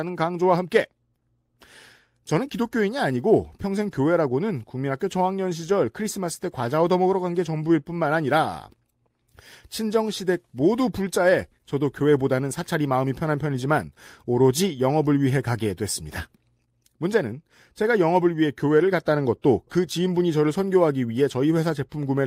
강조와 함께 저는 기독교인이 아니고 평생 교회라고는 국민학교 저학년 시절 크리스마스 때 과자 얻어먹으러 간 게 전부일 뿐만 아니라 친정시댁 모두 불자에 저도 교회보다는 사찰이 마음이 편한 편이지만 오로지 영업을 위해 가게 됐습니다. 문제는 제가 영업을 위해 교회를 갔다는 것도 그 지인분이 저를 선교하기 위해 저희 회사 제품 구매를